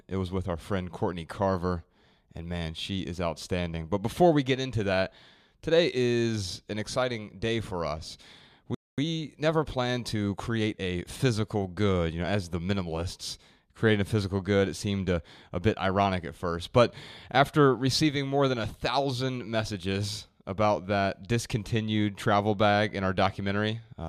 It was with our friend Courtney Carver, and man, she is outstanding. But before we get into that, today is an exciting day for us. We never planned to create a physical good, you know, as the minimalists. Creating a physical good, it seemed a, a bit ironic at first. But after receiving more than a thousand messages about that discontinued travel bag in our documentary, uh,